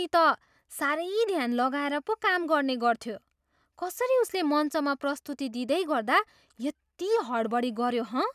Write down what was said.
त साह्रै ध्यान लगाएर पो काम गर्ने गर्थ्यो। कसरी उसले मञ्चमा प्रस्तुति दिँदैगर्दा यति हडबडी गऱ्यो, हँ?